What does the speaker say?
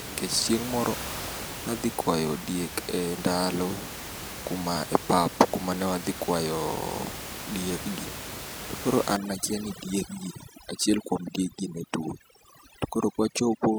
Nikech chieng' moro nadhi kwayo diek e ndalo kuma e pap kuma ne wadhi kwayo diekgi. To koro an nakia ni diekgi achiel kuom diekgi ne tuo. To koro kwachopo,